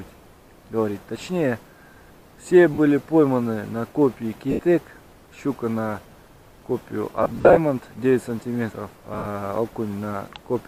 быть говорить. Точнее, все были пойманы на копии Китек, щука на копию от Diamond 9 сантиметров, а окунь на копию